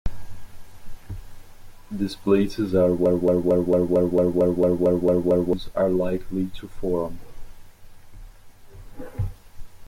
These places are where are likely to form.